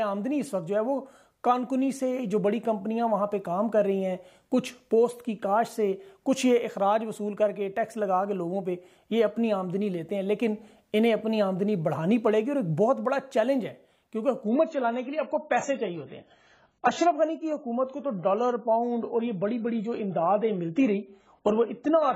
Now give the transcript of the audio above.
आमदनी इस वक्त जो है वो कानकुनी से जो बड़ी कंपनियां वहाँ पे काम कर रही हैं कुछ पोस्ट की काश से कुछ ये अखराज वसूल करके टैक्स लगा के लोगों पे ये अपनी आमदनी लेते हैं लेकिन इन्हें अपनी आमदनी बढ़ानी पड़ेगी और एक बहुत बड़ा चैलेंज है क्योंकि हुकूमत चलाने के लिए आपको पैसे चाहिए होते हैं अशरफ गनी की हुकूमत को तो डॉलर पाउंड और ये बड़ी बड़ी जो इमदादें मिलती रही और वह इतना